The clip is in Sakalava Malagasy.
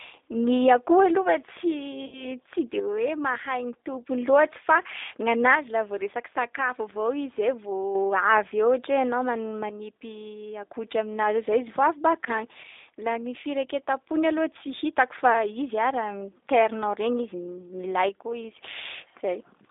Ny akoho aloha tsy tsy de hoe mahay ny tompony loatsy fa ny anazy laha vao resaky sakafo avao izy zay izy vao avy eo. Ohatra hoe enao man- manipy akotry aminazy eo, zay izy vao avy bakagny. Laha ny firaketam-pony aloha tsy hitako fa izy ara tairinao regny izy milay koa izy. Zay.